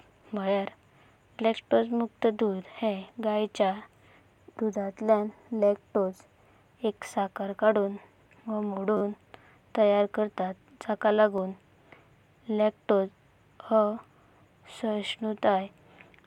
दूध लेटोजा मुक्त दूध गयाच्या दूधांतल्या लेटोजा एक शक्कर काढून वा मोडून तयार करतात। जका लगून लेटोजा असहिषुंटया